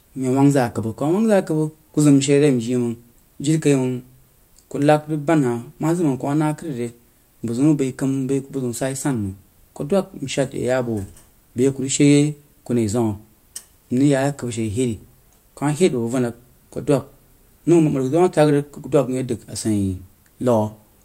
miye wəng zəg akubba ku ma wəng zək akabba ku zim nshe re yei mjii məg jire kaiməng ku lag rig band hah ma zim məng kurma na kar re mpər ziu rig bai kəm mbai ku bəg ziu sai sanməng ku dwəg nshad ye ya buo beh a ku rig see yo nai zeun nrog ya akabba she herri ku ma hed huo van rig ku dwəg mri kadzau ma təg rig ku dwəg mye dək asein lau,